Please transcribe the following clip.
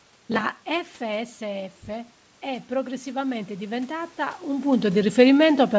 La FSF è progressivamente diventata un punto di riferimento per